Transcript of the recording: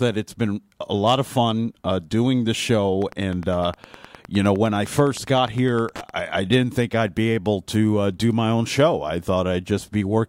that it's been a lot of fun uh, doing the show. And, uh, you know, when I first got here, I, I didn't think I'd be able to uh, do my own show. I thought I'd just be working